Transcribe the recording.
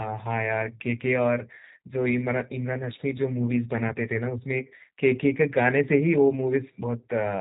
हाँ हाँ यार केके और जो इमरान इमरान हाशमी जो मूवीज बनाते थे ना उसमें केके के के गाने से ही वो मूवीज बहुत आ,